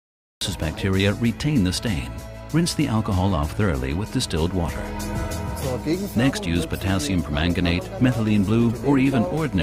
tuberculosis bacteria retain the stain. Rinse the alcohol off thoroughly with distilled water. Next, use potassium permanganate, methylene blue, or even ordinary